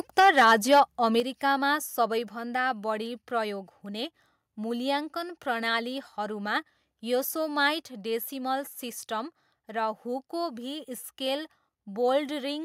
राज्य अमेरिकामा सबैभन्दा बढी प्रयोग हुने मूल्याङ्कन प्रणालीहरूमा योसोमाइट डेसिमल सिस्टम र हुको भी स्केल बोल्डरिङ